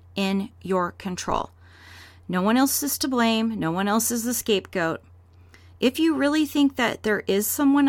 in your control. No one else is to blame, no one else is the scapegoat. If you really think that there is someone